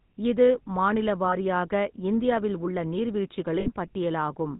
இது மாநில வாரியாக இந்தியாவில் உள்ள நீர்வீழ்ச்சிகளின் பட்டியலாகும்.